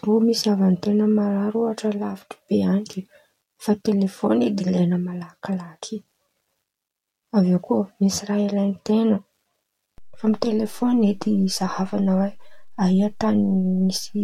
izikoa misy havan-ten̈a marary ôhatra lavitry be an̈y ke fa telafôny edy ilain̈a malakilaky. Avy eo koa misy raha ilaiten̈a efa amy telefôny edy izahavan̈a oe aia tan̈y misy